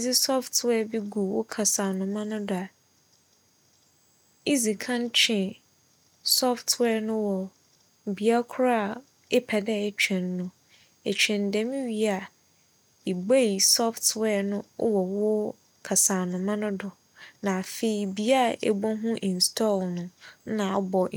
edze software bi gu wo kasaanoma no do a idzi kan twe software no wͻ bea kor a epɛ dɛ etwe no no. Etwe no dɛm wie a ibuei software no wͻ wo kasaanoma no do na afei bea ibohu install no nna abͻ